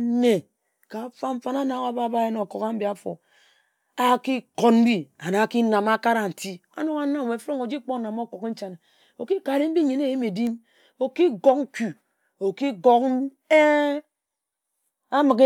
ane ka fan-fan, anok ahba yhen okok ambi-afor, aki kot mbi and aki nam akare nti. Anok ah nam, we fen-erong oji kpor nam okok enchane. Oki kare mbi yen-ne nyen ehim edim. Oki gog nkue, oki gog eh